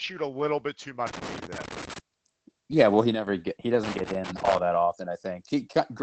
shoot a little bit too much when he's in. Yeah, well, he never get, he doesn't get in all that often. I think he,